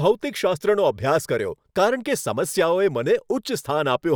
ભૌતિકશાસ્ત્રનો અભ્યાસ કર્યો કારણ કે સમસ્યાઓએ મને ઉચ્ચ સ્થાન આપ્યું